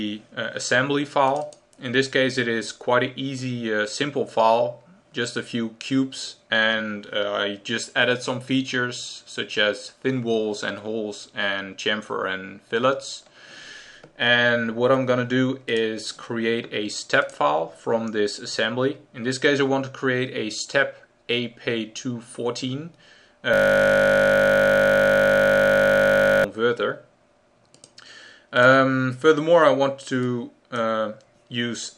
the uh, assembly file. In this case it is quite an easy uh, simple file just a few cubes and uh, I just added some features such as thin walls and holes and chamfer and fillets and what I'm gonna do is create a step file from this assembly in this case I want to create a step AP214 converter um, furthermore I want to uh, use